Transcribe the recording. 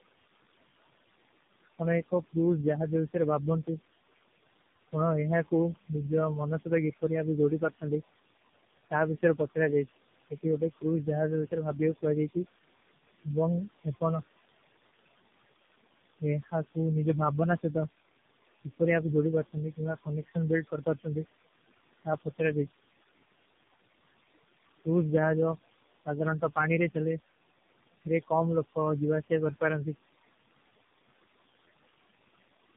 ମୈଂ ଏକୋ କ୍ରୂଜ ଜହାଜ ହୋଈ ସେ ଭଭନ ତୁ ପହନା ଏହା କୁ ନିଜ ମନଶୋଁତା ଗିପର ଯାଗି ଜୌଡି ପର୍ଛୋଂଡୀ ତା ଵିଶ୍ର ପଚ୍ଷରାଜଯେଁଚ। ଯେତୀ ହୋଦେ କ୍ରୂଜ ଜହାଜ ହୋଈ ସେ ଭାବଵ୍ଯୋଗ କୋଯା ଜାଏଛୀ ଉବନ୍ଗ ଏପନ ଏହା କୁ ନିଜଵ ଭାଵବନା ସୋଈତା କି ପର ଯହାଁ ଭୀ ଜୋଡୀ ବାତ ଚାହତେ ହୈଂ କି ମୈଂ କନନେକ୍ଶନ ବିଲ୍ଡ କର ପାର ଚାହତେ ହୂଂଦୀ ତା ପଚ୍ଚରା ଜୀଜ। କ୍ରୂଜ ଜହାଁ ଜୋ ସାଧରାଂ ତୋ ପାଣୀ ରହେ ଚଲେ ଅଥିରେ କୌମ ଲୋଗ କୋ ଜିଵାଯ ସେଖ କର ପାର ଜୀଜ।